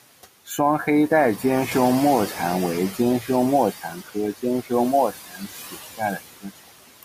双黑带尖胸沫蝉为尖胸沫蝉科尖胸沫蝉属下的一个种。